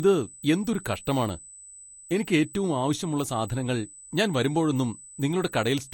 ഇത് എന്തൊരു കഷ്ടമാണ്, എനിക്ക് ഏറ്റവും ആവശ്യമുള്ള സാധനങ്ങൾ ഞാൻ വരുമ്പോഴോന്നും നിങ്ങളുടെ കടയിൽ